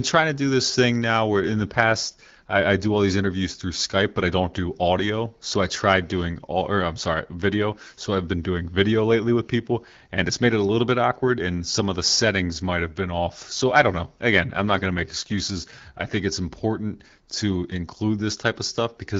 trying to do this thing now where in the past I, I do all these interviews through Skype, but I don't do audio. So I tried doing all, or I'm sorry, video. So I've been doing video lately with people, and it's made it a little bit awkward, and some of the settings might have been off. So I don't know. Again, I'm not going to make excuses. I think it's important to include this type of stuff because